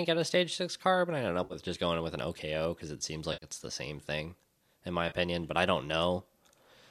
at a stage six carb, and I ended up with just going with an OKO because it seems like it's the same thing, in my opinion. But I don't know